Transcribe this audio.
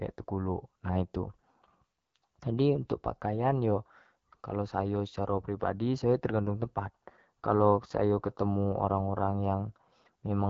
tekuluk nah itu, jadi kalu untuk pakainsayo secara pribadi sayo tergantung tempat. kalau ayo ketemu orang orang yang